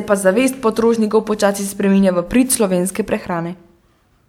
pa zavest potrošnikov počasi spreminja v prid slovenske prehrane.